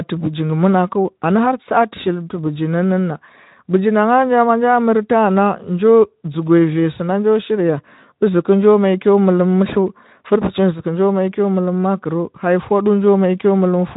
bɚgi ngɚ manakɚu anɚ har tsa. a shiltɚ bɚji nɚ nɚ nja bɚgi nda ngan nja ma nja mɚr taa na njo dzugwɚ ua nyi sɚu na njo shiri ya ɚȝukɚ njo mai kyo mɚum mɚtlɚu fur puchin zukɚu njo mai kyo mɚllum makɚru hanyi fudɚu njo mai kyo mɚllum